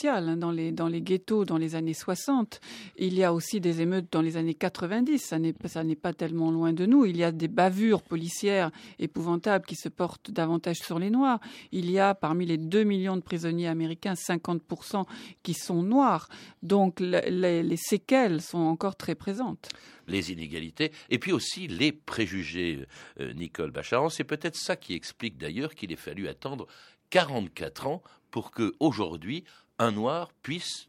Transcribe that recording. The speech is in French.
raciales hein, dans, les, dans les ghettos dans les années 60. Il y a aussi des émeutes dans les années 90. Ça n'est pas tellement loin de nous. Il y a des bavures policières épouvantables qui se portent davantage sur les Noirs. Il y a parmi les 2 millions de prisonniers américains, 50% qui sont noirs. Donc les, séquelles sont encore très présentes. Les inégalités et puis aussi les préjugés, euh, Nicole Bacharan. C'est peut-être ça qui explique d'ailleurs qu'il ait fallu attendre 44 ans pour que aujourd'hui un noir puisse